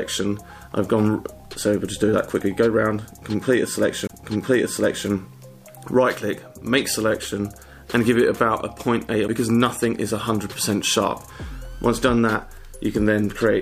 selection, I've gone, so we'll just do that quickly, go round, complete a selection, right click, make selection, and give it about a 0.8 of because nothing is 100% sharp. Once done that, you can then create